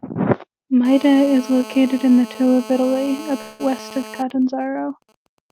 Maida is located in the toe of Italy, about west of Catanzaro.